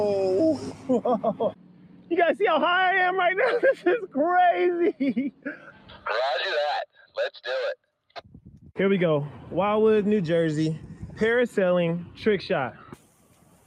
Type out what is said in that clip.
Whoa. You guys see how high I am right now? This is crazy. Roger that. Let's do it. Here we go. Wildwood, New Jersey. Parasailing trick shot.